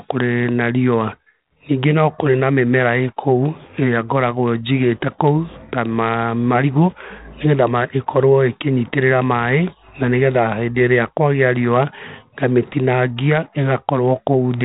kũrĩ na riũwa. Ningĩ no kũrĩ na mĩmera ĩkou ĩrĩa ngoragwo njigĩte kou ta marigũ nĩgetha ĩkorwo ĩkĩnyitĩrĩra maaĩ na nĩgetha hindĩ ĩrĩa kwagĩa riũwa ngamĩtinangia ĩgakorwo kou